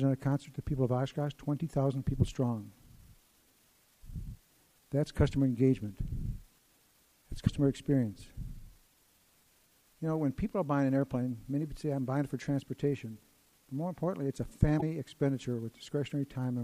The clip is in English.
a concert to people of Oshkosh, 20,000 people strong. That's customer engagement. That's customer experience. You know, when people are buying an airplane, many would say, I'm buying it for transportation more importantly, it's a family expenditure with discretionary time and